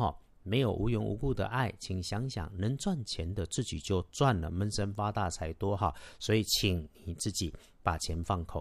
哈，没有无缘无故的爱，请想想能赚钱的自己就赚了，闷声发大财多好。所以，请你自己把钱放口